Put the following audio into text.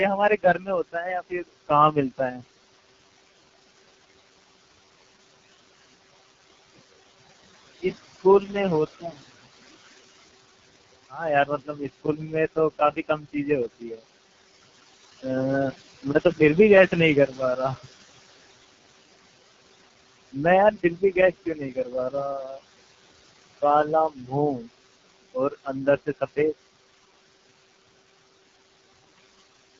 ये हमारे घर में होता है या फिर कहाँ मिलता है स्कूल में होता है हाँ यार मतलब स्कूल में तो काफी कम चीजें होती है आ, मैं तो फिर भी गैस नहीं कर पा रहा मैं यार फिर भी गैस क्यों नहीं कर पा रहा काला मुंह और अंदर से सफेद